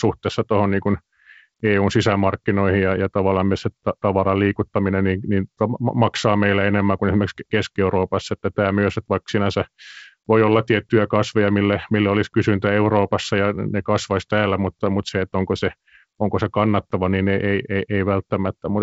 suhteessa tuohon niinku EUn sisämarkkinoihin ja, ja tavallaan myös se ta- tavaran liikuttaminen niin, niin ta- maksaa meille enemmän kuin esimerkiksi Keski-Euroopassa. Että tämä myös, että vaikka sinänsä voi olla tiettyjä kasveja, mille, mille olisi kysyntä Euroopassa ja ne kasvaisi täällä, mutta, mutta se, että onko se, onko se kannattava, niin ei, ei, ei välttämättä.